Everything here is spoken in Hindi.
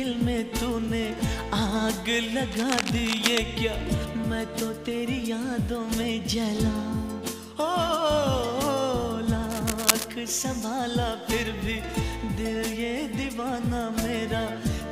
दिल में तूने आग लगा दी ये क्या मैं तो तेरी यादों में जला ओ, लाख संभाला फिर भी दिल ये दीवाना मेरा